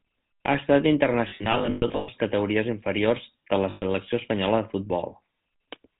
Ha estat internacional en totes les categories inferiors de la selecció espanyola de futbol.